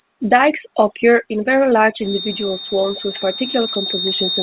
Dikes occur in very large individual swarms with particular compositions and